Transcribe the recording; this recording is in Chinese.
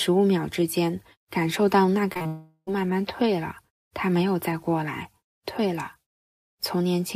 五秒之间，感受到那感慢慢退了。他没有再过来，退了。从年轻